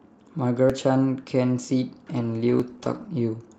Margaret Chan Ken Seet and Lui Tuck Yew